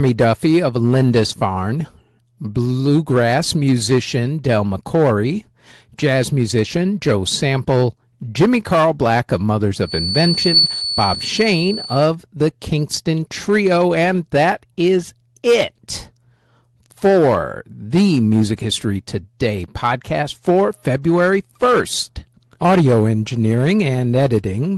Duffy of Lindisfarne, bluegrass musician Del McCoury, jazz musician Joe Sample, Jimmy Carl Black of Mothers of Invention, Bob Shane of the Kingston Trio, and that is it for the Music History Today podcast for February 1st. Audio engineering and editing,